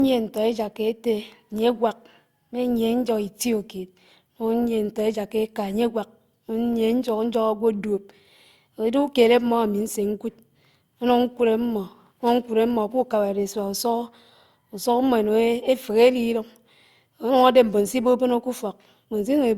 Mméyié ñtò éjáká ètté ányé gwák, mméyié ñjóhó itiókéd, ñnùñ ñyié ñtò éjáká èká ányé gwák, inyié ñjóhó ágwó dúób, idéhé ùkéd àmmó àmi ñsè ñkùd, ñùñ ñkùd ámmó, ñnúñ ñkùd àmmò k'úkábárisùá ùsùñó, ùsúñó ámmó ènùñ èféhé éli ilùñ, or ánùñ ádé mbón si bóbóñó k'ùfók, mbón sinùñ